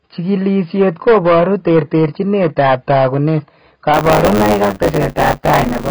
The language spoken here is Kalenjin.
Chigilisiet koboru terterchinetab tagunet, kabarunaik ak tesetab tai nebo